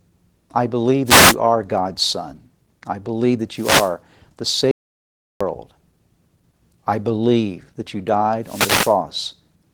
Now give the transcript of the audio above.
I believe that you are God's Son. I believe that you are the Savior world. I believe that you died on the cross